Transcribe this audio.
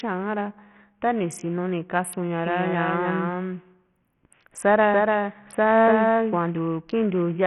xa´an ha ra tani sinu ni kasuña ra ñaa-m sa´ra sá kuantoiu kintiu